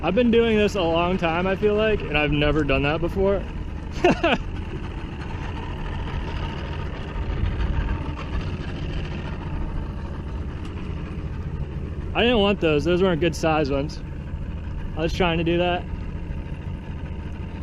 I've been doing this a long time, I feel like, and I've never done that before. I didn't want those. Those weren't good size ones. I was trying to do that.